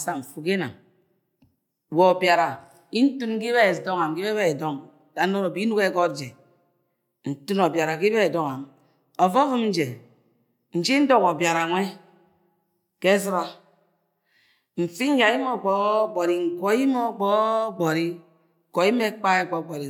sam mfu je ineng wa obiara ye ntum ga ibe dong ga ibebebe dong ga none be inungo ga egot je ntum obiara ga ibe-e dong aru ovovum je nfi ndogo obiara mue ga eztba mfi nyai mọ gbo gbo o-oo- nyor mọ gbogbo